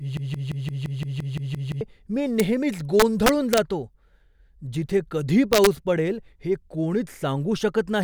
मी नेहमीच गोंधळून जातो, जिथे कधी पाऊस पडेल हे कोणीच सांगू शकत